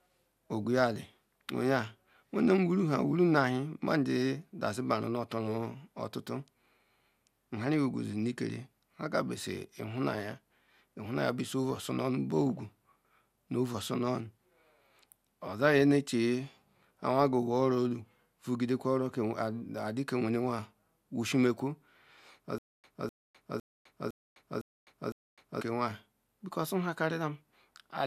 ogweya dazu ha werem wuru ham manji dazira no tuba otutu ham iwu zim ekere Haka busi ihinaye ihinaye busi ouusorro nu ozuneja wugo oro olu neehe ha ozi ouugide ke wenawa wushi mkwu ozi ke awiya